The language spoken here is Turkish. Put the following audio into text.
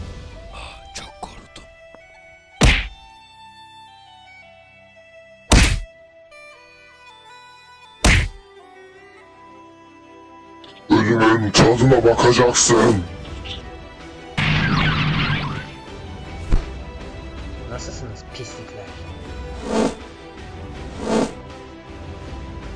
ölümün tadına bakacaksın. Nasılsınız pislikler?